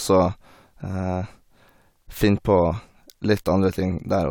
også finne på litt andre ting der